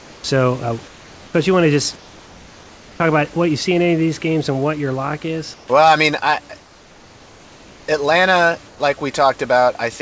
So, uh, Coach, you want to just talk about what you see in any of these games and what your lock is? Well, I mean, I, Atlanta, like we talked about, I